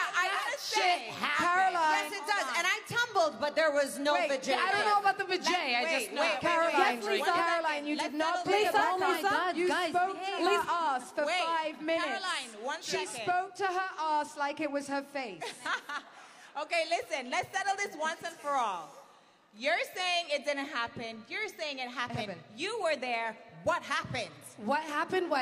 yeah, I gotta say, Caroline. Yes, it does. On. And I tumbled, but there was no vajay. I don't know about the vajay. I just know. Wait, Caroline, wait, wait, wait. Caroline, you did not play Oh, my God, you guys, spoke to her ass for wait, five minutes. Caroline, one second. She spoke to her ass like it was her face. Okay, listen, let's settle this once and for all. You're saying it didn't happen. You're saying it happened. It happened. You were there. What happened? What happened